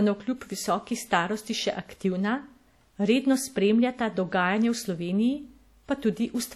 navkljub visoki starosti še aktivna, redno spremljata dogajanje v Sloveniji, pa tudi